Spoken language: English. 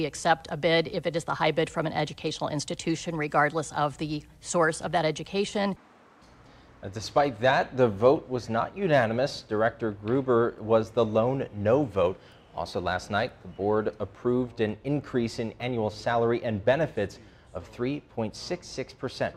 accept a bid if it is the high bid from an educational institution, regardless of the source of that education. Uh, despite that, the vote was not unanimous. Director Gruber was the lone no vote. Also last night, the board approved an increase in annual salary and benefits of 3.66%